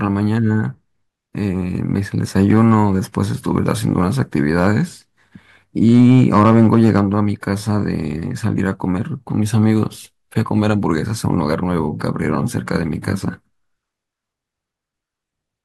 la mañana, eh, me hice el desayuno, después estuve haciendo unas actividades. Y ahora vengo llegando a mi casa de salir a comer con mis amigos. Fui a comer hamburguesas a un lugar nuevo que abrieron cerca de mi casa.